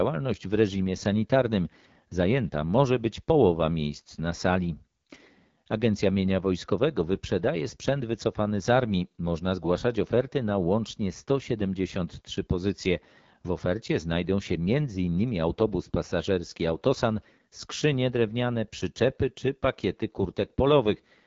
działalność w reżimie sanitarnym. Zajęta może być połowa miejsc na sali. Agencja Mienia Wojskowego wyprzedaje sprzęt wycofany z armii. Można zgłaszać oferty na łącznie 173 pozycje. W ofercie znajdą się m.in. autobus pasażerski Autosan, skrzynie drewniane, przyczepy czy pakiety kurtek polowych,